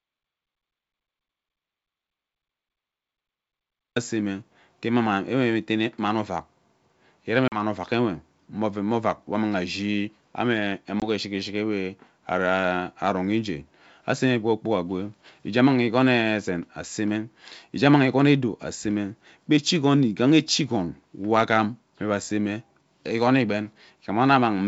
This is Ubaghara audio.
aseme ke we itene mani ovak ke ireme manioven nwe oven ovak we ammana ashi ame emuk shigi shigi ewe araa arong ngee aseme kpookpok agwee ige ammang igon ezem aseme ige ammangigon edu aseme gba echi igom we ighaha echi igon we agham me we aseme igon igbon igham nao ebe ammang